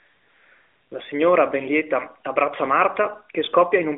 La signora, ben lieta, abbraccia Marta che scoppia in un